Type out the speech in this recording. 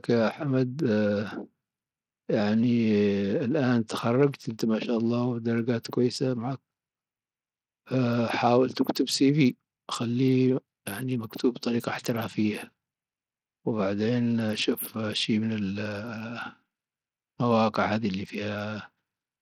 يا حمد آآ يعني الآن تخرجت وانت ما شاء الله الدرجات كويسة. حاول تكتب سي في. خليه مكتوب بطريقة احترافية وبعدين شوف شي من المواقع هذي اللي فيها